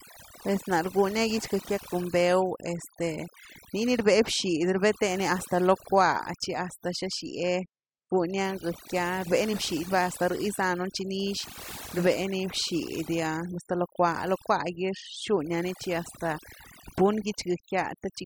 Pues na rgunia gitx-gëckya cun bew este, niini rbe bxid rbeteni, hasta loo cua. tchi hasta xaxíe rgunia gëckya rbe ni bxidy va, hasta rh gisanuni tchi nix rbeni bxidy hasta lo cua- lo cuá gy rxunia ni tchi hasta pun gitx-gëckya te tchi